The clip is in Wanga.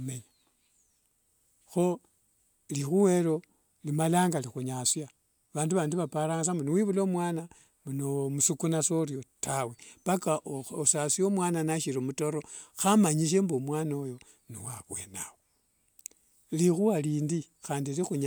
humenya. Kho lihua elo limalanga likhunyasia avandu vandi vaparanga sa niwivula omwana nomusukuna sa orio, tawe mpaka osasie mwana nashiri mtoro hamanishe mbu mwana oyo n we ango ao. Likhua lindin